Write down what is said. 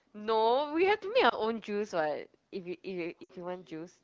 no we have to make our own juice [what] if we if we if we want juice